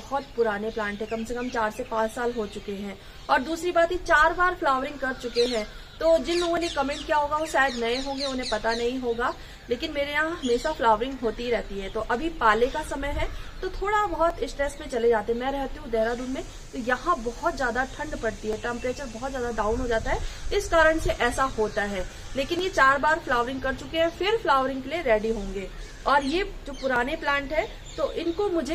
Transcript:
बहुत पुराने प्लांट है कम से कम चार से पांच साल हो चुके हैं और दूसरी बात ये चार बार फ्लावरिंग कर चुके हैं तो जिन लोगों ने कमेंट किया होगा वो शायद नए होंगे उन्हें पता नहीं होगा लेकिन मेरे यहाँ हमेशा फ्लावरिंग होती रहती है तो अभी पाले का समय है तो थोड़ा बहुत स्ट्रेस में चले जाते हैं मैं रहती हूँ देहरादून में तो यहाँ बहुत ज़्यादा ठंड पड़ती है टेम्परेचर बहुत ज़्यादा डाउन हो जाता है इस कारण से ऐसा होता है लेकिन ये चार बार फ्लावरिंग कर चुके हैं फिर फ्लावरिंग के लिए रेडी होंगे और ये जो पुराने प्लांट है तो इनको मुझे